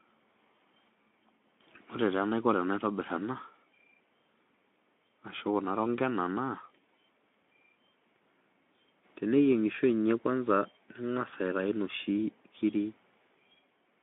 Kore taa enaikoo tanaitobir enaa, arashu kuna rongena naa, kileiki enkishui enye kwanza, ing'as aitayu inoshi kiri